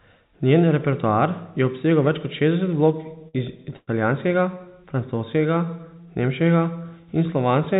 Njen repertoar je obsegal več kot šestdeset vlog iz italijanskega, francoskega, nemškega in slovanskega